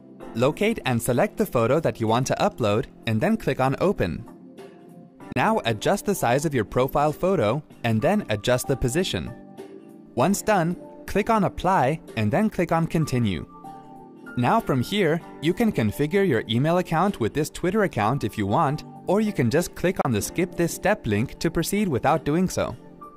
Locate and select the photo that you want to upload and then click on Open. Now adjust the size of your profile photo and then adjust the position. Once done, click on Apply and then click on Continue. Now from here, you can configure your email account with this Twitter account if you want, or you can just click on the Skip this step link to proceed without doing so.